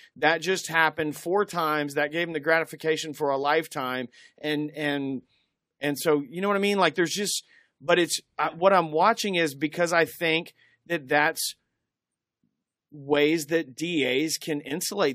that just happened four times that gave him the gratification for a lifetime and and and so you know what i mean like there's just but it's uh, what i'm watching is because i think that that's ways that DAs can insulate